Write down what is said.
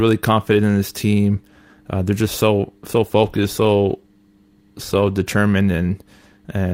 really confident in this team. Uh, they're just so so focused, so so determined, and and